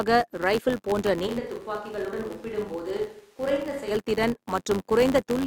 rifle போன்ற நீண்ட துப்பாக்கிகளுடன் ஒப்பிடும்போது குறைந்த செயல்திறன் மற்றும் குறைந்த